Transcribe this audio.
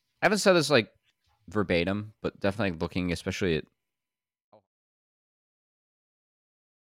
I haven't said this like verbatim, but definitely looking especially at how hard Dhokla worked like on his way back. Mm-hmm.